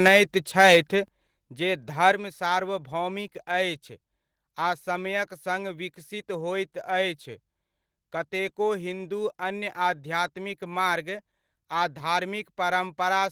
मानैत छथि जे धर्म सार्वभौमिक अछि आ समयक सङ्ग विकसित होइत अछि, कतेको हिन्दू अन्य आध्यात्मिक मार्ग आ धार्मिक परम्परासभकेँ